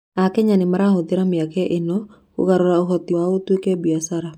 Akenya nĩ marahũthĩra mĩeke ĩno kũgarũra ũhoti wao ũtuĩke biacara.